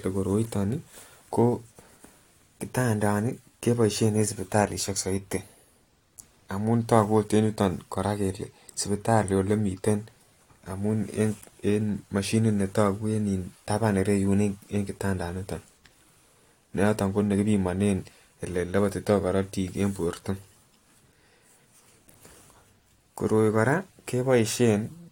koroiton ko kitandani keboishen en sipitalishek soiti amun toku okot en yuton kele sipititali ole miten amun en moshinit netoku en iin taban ireyun en kitandaniton noton ko nekipimonen ole lopotito korotik en borto. Koroi koraa keboishen